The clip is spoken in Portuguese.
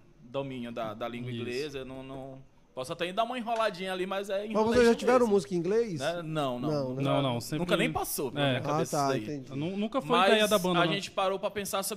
domínio da, da língua Isso. inglesa, não, não... Posso até dar uma enroladinha ali, mas é em Mas vocês já tiveram mesmo. música em inglês? Né? Não, não. Não, né? não, não sempre... Nunca nem passou é. minha ah, cabeça ah, tá, Nunca foi mas ideia da banda. a não. gente parou para pensar sobre